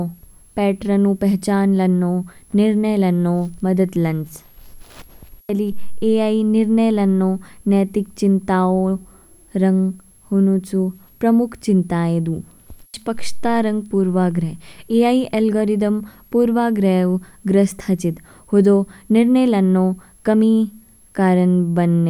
पैट्रन ऊ पहचान लान्नो, निर्णय लान्नो, मदद लांच। ए ली ए आई निर्णय लान्नो नैतिक चिंताओ रंग हुनु चू प्रमुख चिंताए दू। निष्पक्षता रंग पुरवाग्रह, ए आई एल्गोरिदम पुरवाग्रह ऊ ग्रस्त हाचिद। होदो निर्णय लान्नो कमी कारण बननेद।